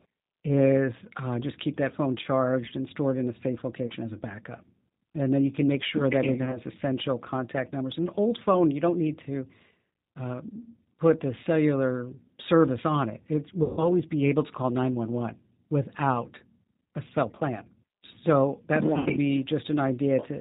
is uh, just keep that phone charged and stored in a safe location as a backup. And then you can make sure okay. that it has essential contact numbers. An old phone, you don't need to uh, put the cellular service on it. It will always be able to call 911 without a cell plan. So that's right. maybe just an idea to,